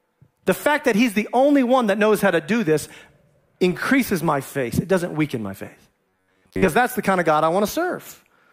The fact that he's the only one that knows how to do this increases my faith. It doesn't weaken my faith. Because that's the kind of God I want to serve,